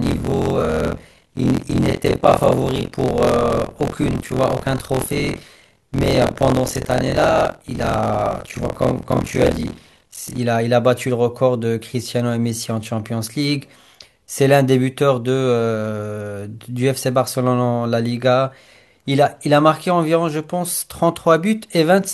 niveau. euh, il il n'était pas favori pour euh, aucune, tu vois, aucun trophée. Mais euh, pendant cette année-là, il a, tu vois, comme, comme tu as dit, il a, il a battu le record de Cristiano et Messi en Champions League. C'est l'un des buteurs de, euh, du FC Barcelone en La Liga. Il a, il a marqué environ, je pense, 33 buts et 25